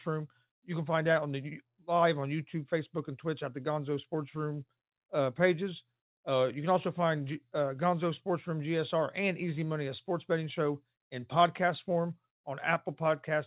Room. You can find that on the live on YouTube, Facebook, and Twitch at the Gonzo Sports Room pages. you can also find G- Gonzo Sports Room GSR and Easy Money, a sports betting show in podcast form on Apple Podcast,